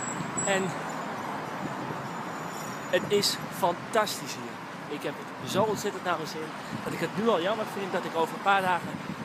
En het is fantastisch hier. Ik heb het zo ontzettend naar mijn zin. Dat ik het nu al jammer vind dat ik over een paar dagen...